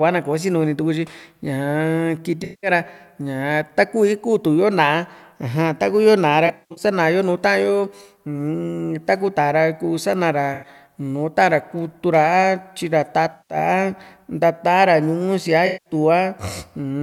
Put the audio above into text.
kuana kò´o sinuni tutyi ñaa kitili ra ñaa taku ii kutu yo ná´a aja taku yo ná´a ra kusana yo nùù taa´yo uun taku tá´a ra ku sana ra nu ta´an ra kutu ra a tyira tata a ntatara ñu´ú síaa a